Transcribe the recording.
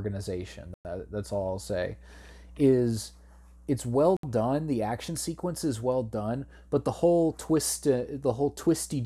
organization that, that's all i'll say is it's well done the action sequence is well done but the whole twist uh, the whole twisty